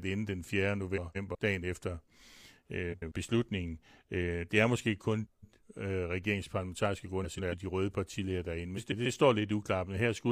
inde den 4. november, dagen efter øh, beslutningen. Øh, det er måske kun øh, regeringsparlamentariske grunde, altså de røde partiledere derinde, men det, det står lidt uklart, men her skulle